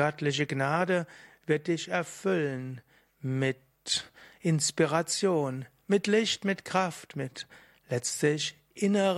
göttliche Gnade wird dich erfüllen mit Inspiration, mit Licht, mit Kraft, mit letztlich innerem